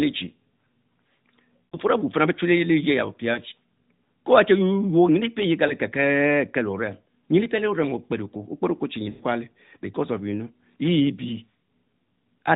are butar ebun-fina beeh bechukye lejiene opiats chie ko wan bey crie quon enginn prale yie kalo kel kel kel orem, rminn Plale ovem okparikwo, okperikuo belaule, prale of my webie, pese